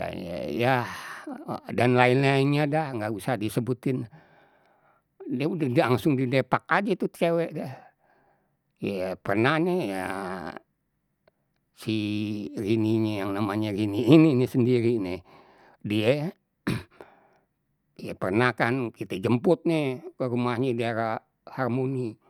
misalnye yah dan lain-lainnya dah nggak usah disebutin, dia udah dangsung didepak aje tu cewek dah, ye pernah ni si rininye yang namanye rini ini nih sendiri nih die ye pernah khan kite jemput nih ke rumahnye daerah harmoni,